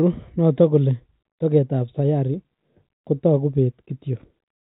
notok kole toket ap sayari Kotaku peet kityo.